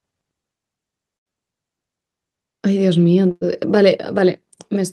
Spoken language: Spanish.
Ay, Dios mío, entonces... Vale, vale, me estoy